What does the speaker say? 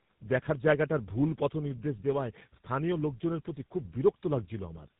দেখার জায়গাটার ভুল পথনির্দেশ দেওয়ায় স্থানীয় লোকজনের প্রতি খুব বিরক্তি লাগছিল আমার।